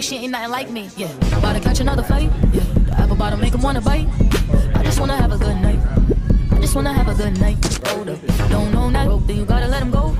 she ain't nothing like me. Yeah, about to catch another fight. Yeah, the apple bottom make him wanna bite. I just wanna have a good night. I just wanna have a good night. Older, don't know, now broke, then you gotta let him go.